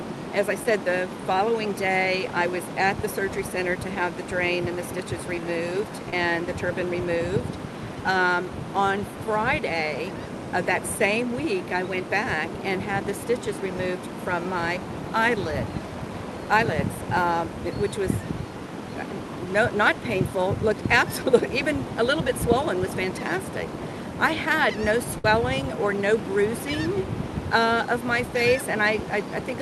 as I said, the following day I was at the surgery center to have the drain and the stitches removed and the turban removed. Um, on Friday of that same week, I went back and had the stitches removed from my eyelid, eyelids, um, which was no, not painful, looked absolutely, even a little bit swollen, was fantastic. I had no swelling or no bruising uh, of my face, and I, I, I, think